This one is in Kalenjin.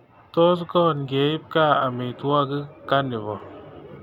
Tos goon keiip gaa amitwogik kanivo